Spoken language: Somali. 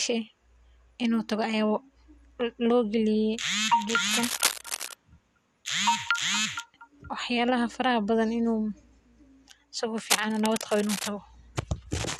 asaga oo nawda qabo inuu